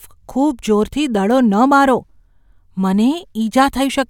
ખૂબ જોરથી દડો ન મારો. મને ઈજા થઈ શકે